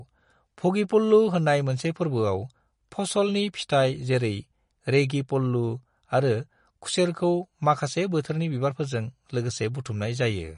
भ'गि पल्लू होननाय मोनसे फोरबोआव, फसलनि फिथाय जेरै रेगी पल्लू आरो खुसेरखौ माखासे बोथोरनि बिबारफोरजों लोगोसे बुथुमनाय जायो।